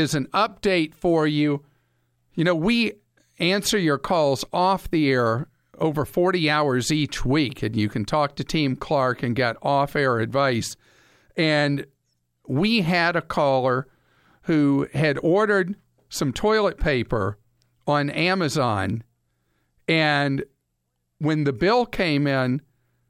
is an update for you. You know, we answer your calls off the air over 40 hours each week, and you can talk to Team Clark and get off air advice. And we had a caller who had ordered some toilet paper on Amazon. And when the bill came in,